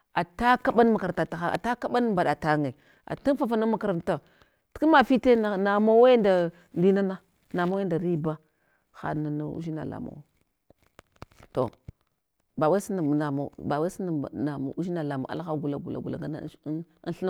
ata kaɓal makaranta tahan, ata kaɓal mɓaɗa tanye, atanfafal an makaranta, tukma fite nah namawe nda ndinana, namawe nda riba, hada nana udzina lamun'ngu. To bawai sunab namaw bawai sunab namaw udzina lamun alaha gula, gula, gula, ngana an thina